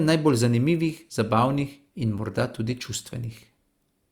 najbolj zanimivih, zabavnih in morda tudi čustvenih.